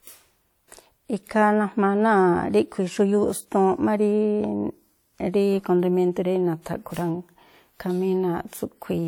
Ikhaa najmaa náa̱ꞌ ríꞌkhui̱ xuyuuꞌ stuunꞌ má rí rí kondiméntú rí na̱tha̱ a̱ꞌkhui̱ rá. Khamí náa̱ꞌ tsúꞌkhui̱,